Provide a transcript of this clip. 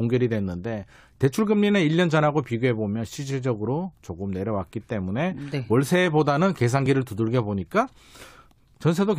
동결이 됐는데 대출 금리는 1년 전하고 비교해 보면 실질적으로 조금 내려왔기 때문에 네. 월세보다는 계산기를 두들겨 보니까 전세도